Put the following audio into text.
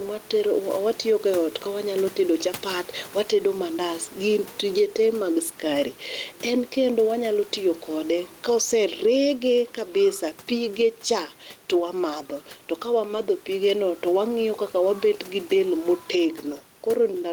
matero mawatiyo go eot kawanyalo tedo chapa, watedo mandas gi tije tee mag sukari. En kendo wanyalo tiyo kode kose rege kabisa, pige cha to wamadho to ka wamadho pige no to wang'iyo kaka wabet gi del motegno koro ndalo